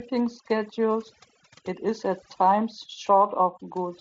shipping schedules it is at times short of goods.